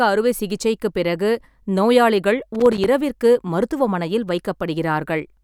அறுவை சிகிச்சைக்குப் பிறகு நோயாளிகள் ஓர் இரவிற்கு மருத்துவமனையில் வைக்கப்படுகிறார்கள்.